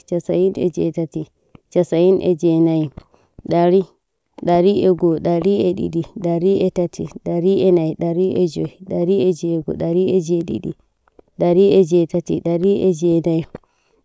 jey'ɗiɗiCasa'in e jey'tatiCasa'in e jey'nayiDariDari egoDari e ɗiɗiDari e tati Dari e nayi Dari e e joyDari e jey'goDari e jey'ɗiɗiDari e jey'tatiDari e jey'nayiDari